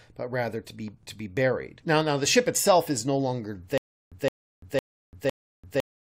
but rather to be to be buried. Now, now the ship itself is no longer